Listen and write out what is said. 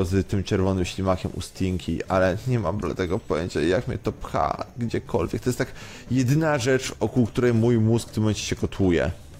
z tym czerwonym ślimakiem u Stinki, ale nie mam tego pojęcia, jak mnie to pcha gdziekolwiek. To jest tak jedyna rzecz, wokół której mój mózg w tym momencie się kotuje.